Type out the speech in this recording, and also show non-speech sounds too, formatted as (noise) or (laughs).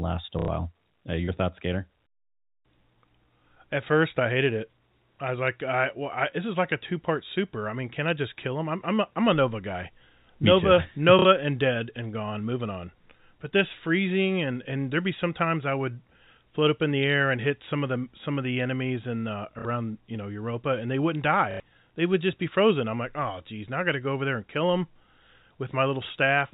last a while. Uh, your thoughts, Gator? At first, I hated it. I was like, I, well, I, this is like a two part super. I mean, can I just kill him? I'm, I'm, a, I'm a Nova guy. Nova, (laughs) Nova, and dead and gone, moving on. But this freezing and and there'd be sometimes I would float up in the air and hit some of the some of the enemies in uh, around you know Europa, and they wouldn't die. They would just be frozen. I'm like, oh, geez, now I got to go over there and kill them with my little staff,